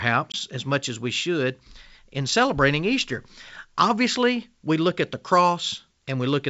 perhaps as much as we should, in celebrating Easter. Obviously, we look at the cross and we look